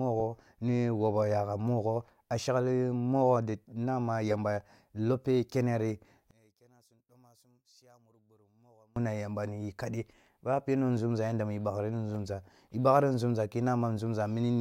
mogho di nama yamba loppe kyane ri e kane sum doma sum siya muru ghorum mogho muna yamba n iyi kadai, ba pero nzumba yanda mi baghri ni nzumza nimi ni